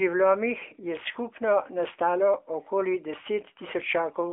Pri vlomih je skupno nastalo okoli deset tisočakov